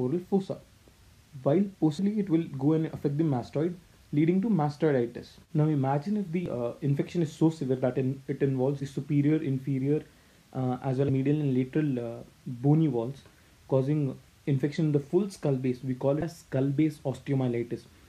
fossa. While posteriorly it will go and affect the mastoid leading to mastoiditis. Now imagine if the uh, infection is so severe that in, it involves the superior, inferior uh, as well medial and lateral uh, bony walls causing infection in the full skull base. We call it as skull base osteomyelitis.